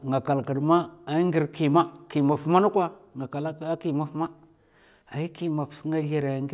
nga kalkad ma a ngir ki ma, ki maf madakwa, nga kala ki maf ma ai ki mafs nga zlèra